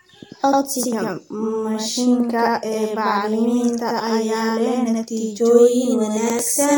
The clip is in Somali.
Codsiga mashiinka ee bacriminta ayaa leh natiijooyin wanaagsan.